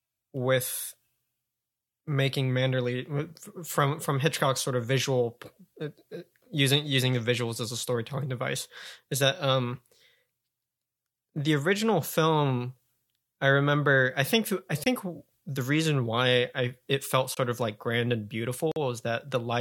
with making Manderley uh, from from Hitchcock's sort of visual uh, uh, using using the visuals as a storytelling device is that um the original film I remember I think I think the reason why I it felt sort of like grand and beautiful is that the